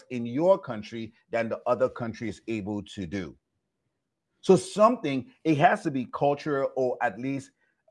in your country than the other country is able to do. So something it has to be cultural or at least